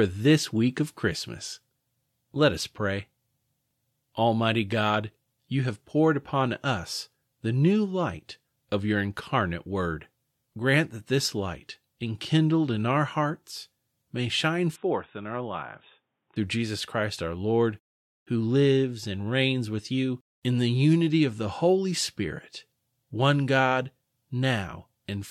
this week of Christmas. Let us pray. Almighty God, you have poured upon us the new light of your incarnate word. Grant that this light, enkindled in our hearts, may shine forth in our lives through Jesus Christ our Lord, who lives and reigns with you in the unity of the Holy Spirit one God, now and